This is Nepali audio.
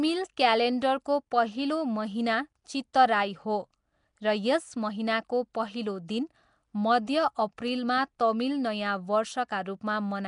क्यालेन्डरको पहिलो महिना चित्तराई हो र यस महिनाको पहिलो दिन, मध्य अप्रिलमा तमिल नयाँ वर्षका रूपमा